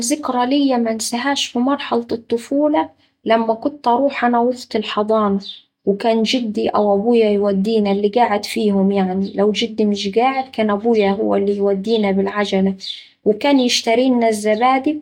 ذكرى ليا منسهاش في مرحلة الطفولة لما كت أروح أنا وأختي الحضانة وكان جدي أو أبويا يودينا اللي قاعد فيهم يعني، لو جدي مش قاعد كان أبويا هو اللي يودينا بالعجلة وكان يشترلينا الزبادي